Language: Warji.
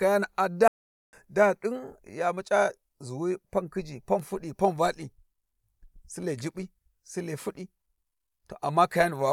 kayana'a daa da din ya muca zuwi pam khijji pam fudi pam valthi, sule jubbi sule fudi, to amma kayani va